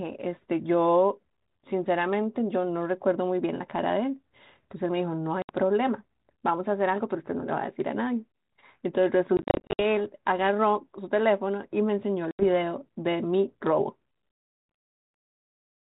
este, yo, sinceramente, yo no recuerdo muy bien la cara de él. Entonces él me dijo, no hay problema, vamos a hacer algo, pero usted no le va a decir a nadie. Entonces resulta que él agarró su teléfono y me enseñó el video de mi robo.